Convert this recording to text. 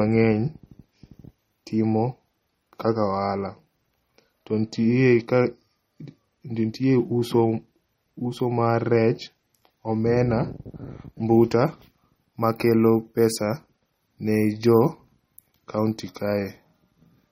jimange'ny timo kaka ohala, to nitie uso uso mar rech, omena , mbuta makelo pesa ne jo county kae ,